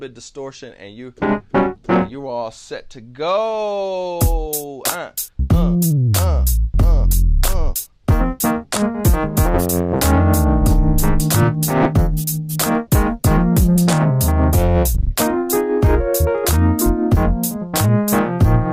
bit distortion, and you you're all set to go. Uh, uh.